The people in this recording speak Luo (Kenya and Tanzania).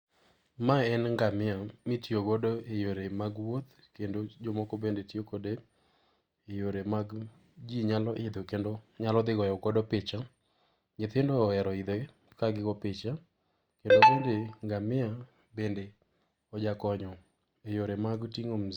Ma en ngamia mitiyo godo eyore mag wuoth, kendo jomoko bende tiyo kode eyore mag jii nyalo idho kendo nyalo dhi goyo godo picha. Nyithindo ohero idhe kagigoyo picha kendo bende ngamia bende ojakonyo eyore mag ting'o